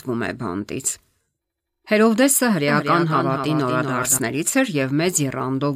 է բանտից։ Հերովդեսը հրեական հավատի նորադարձներից էր եւ մեծ երանդով